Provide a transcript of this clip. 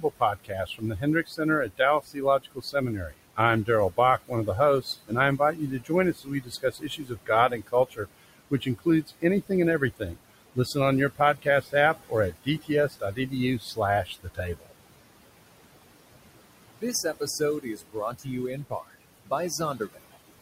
Podcast from the Hendricks Center at Dallas Theological Seminary. I'm Darrell Bock, one of the hosts, and I invite you to join us as we discuss issues of God and culture, which includes anything and everything. Listen on your podcast app or at dts.edu slash the table. This episode is brought to you in part by Zondervan,